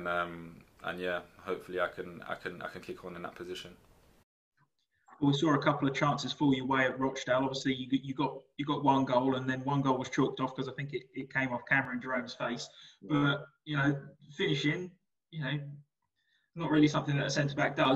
and um, and yeah, hopefully I can I can I can kick on in that position. Well, we saw a couple of chances fall your way at Rochdale. Obviously, you, you got you got one goal, and then one goal was chalked off because I think it, it came off Cameron Jerome's face. Yeah. But you know, finishing, you know, not really something that a centre back does,